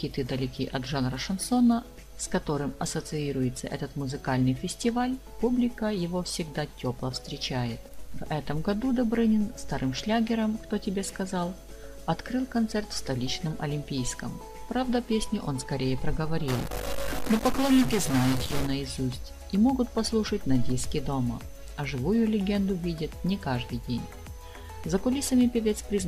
хиты далеки от жанра шансона, с которым ассоциируется этот музыкальный фестиваль, публика его всегда тепло встречает. В этом году Добрынин старым шлягером «Кто тебе сказал» открыл концерт в столичном Олимпийском. Правда, песню он скорее проговорил, но поклонники знают ее наизусть и могут послушать на диске дома, а живую легенду видят не каждый день. За кулисами певец